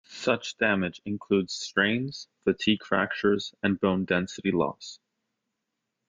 Such damage includes strains, fatigue fractures, and bone density loss.